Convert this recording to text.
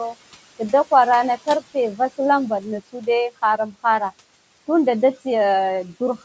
kda kwarane karfe vaslambaɗna tsude haram hara tunda da tsiya durha